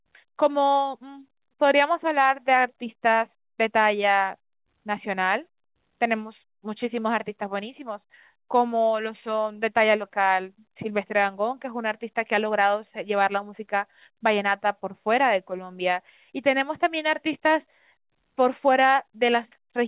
como mm, podríamos hablar de artistas de talla nacional. Tenemos muchísimos artistas buenísimos, como lo son de talla local Silvestre Dangond, que es un artista que ha logrado se- llevar la música vallenata por fuera de Colombia. Y tenemos también artistas por fuera de la